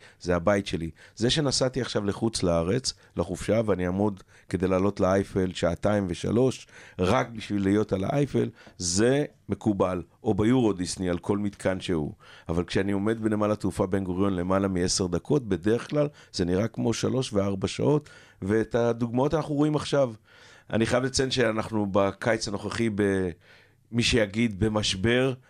זה הבית שלי. זה שנסעתי עכשיו לחוץ לארץ, לחופשה, ואני אעמוד כדי לעלות לאייפל שעתיים ושלוש, רק בשביל להיות על האייפל, זה מקובל, או ביורו דיסני, על כל מתקן שהוא. אבל כשאני עומד בנמל התעופה בן גוריון למעלה מ-10 דקות, בדרך כלל זה נראה כמו ו-4 שעות, ואת הדוגמאות אנחנו רואים עכשיו. אני חייב לציין שאנחנו בקיץ הנוכחי ב... מי שיגיד במשבר,